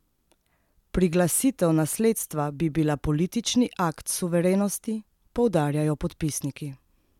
Priglasitev nasledstva bi bila politični akt suverenosti, poudarjajo podpisniki.